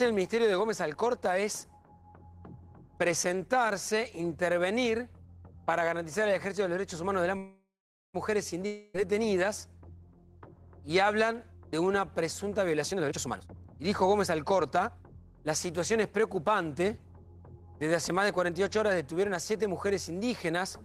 el Ministerio de Gómez Alcorta es presentarse, intervenir para garantizar el ejercicio de los derechos humanos de las mujeres indígenas detenidas y hablan de una presunta violación de los derechos humanos. Y dijo Gómez Alcorta, la situación es preocupante. Desde hace más de 48 horas detuvieron a siete mujeres indígenas,